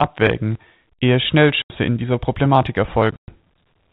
abwägen, ehe Schnellschüsse in dieser Problematik erfolgen.